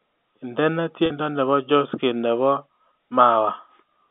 Indene tyendo nebo choski nebo mawa